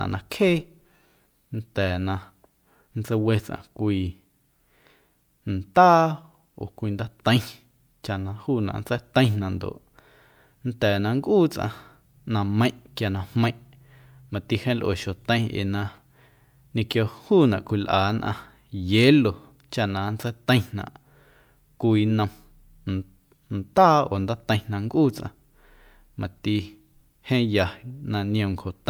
na cjee nnda̱a̱ na nntseiwe tsꞌaⁿ cwii ndaa oo cwii ndaateiⁿ chaꞌ na juunaꞌ nntseiteiⁿnaꞌ ndoꞌ nnda̱a̱ na nncꞌuu tsꞌaⁿ ꞌnaⁿmeiⁿꞌ quia na jmeiⁿꞌ. Mati jeeⁿ lꞌue xjoteiⁿ ee na ñequio juunaꞌ cwilꞌa nnꞌaⁿ hielo chaꞌ na nntseiteiⁿnaꞌ cwii nnom ndaa oo ndaateiⁿ na nncꞌuu tsꞌaⁿ mati jeeⁿ na niom ncjoteiⁿ